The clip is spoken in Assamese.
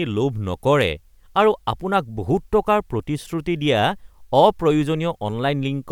লোভ নকৰে আৰু আপোনাক বহুত টকাৰ প্ৰতিশ্ৰুতি দিয়া অপ্ৰয়োজনীয় অনলাইন